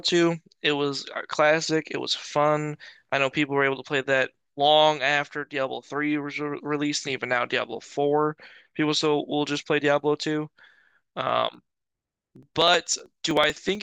2. It was a classic. It was fun. I know people were able to play that long after Diablo 3 was re released, and even now Diablo 4. People still will just play Diablo 2. Um, But do I think